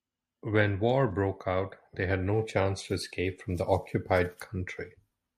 When war broke out, they had no chance to escape from the occupied country.